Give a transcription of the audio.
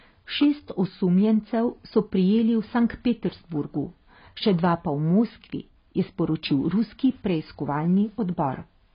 Šest osumljencev so prijeli v Sankt Peterburgu, še dva pa v Moskvi, je sporočil ruski preiskovalni odbor.